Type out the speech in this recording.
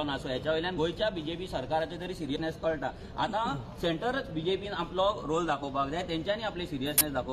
नासो हेच्या वयल्यान गोंयच्या बीजेपी सरकाराचे तरी सिरियसनेस कळटा आतां सेंटरच बीजेपीन आपलो रोल दाखोवपाक जाय तेंच्यांनी आपली सिरियसनेस दाखोवपाक